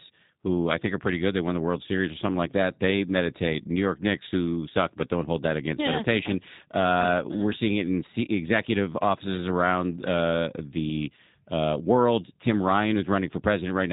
who I think are pretty good. They won the World Series or something like that. They meditate. New York Knicks, who suck, but don't hold that against meditation. Uh, we're seeing it in executive offices around uh, the uh, world. Tim Ryan, who's running for president right